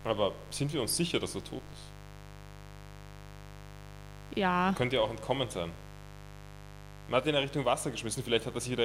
Aber sind wir uns sicher, dass er tot ist? Ja. könnte ja auch entkommen sein. Man hat ihn in Richtung Wasser geschmissen, vielleicht hat er sich wieder